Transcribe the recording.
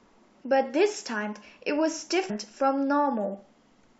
but this time it was different from normal